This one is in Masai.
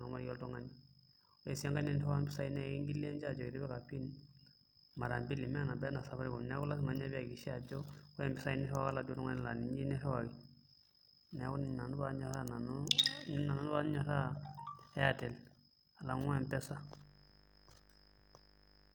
naaji oltung'ani. ore sii teniriwaa iropiyiani naa ekijoki ninche tipika piin mara mbili naa nabo we enda e safaricom neeku lasima nye piiyakikisha ajo ore inaduo pisai niriwaka oladuoo tung'ani laa ninye iyieu nirriwaki neeku ina nanu paagira ajo ina paanyoraa ajo Airtel alang'u empesa.